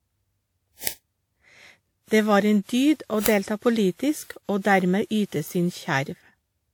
Det var en dyd å delta politisk å dermed yte sin skjerv.